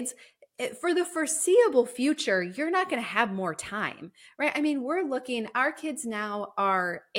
for the foreseeable future, you're not going to have more time, right? I mean, we're looking, our kids now are